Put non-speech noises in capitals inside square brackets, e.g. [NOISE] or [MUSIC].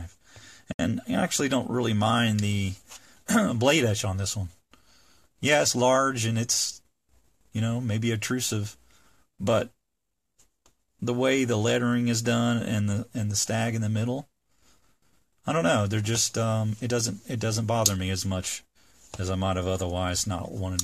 knife. And I actually don't really mind the [CLEARS THROAT] blade edge on this one. Yeah, it's large and it's, you know, maybe obtrusive, but the way the lettering is done and the and the stag in the middle, I don't know. They're just um, it doesn't it doesn't bother me as much as I might have otherwise not wanted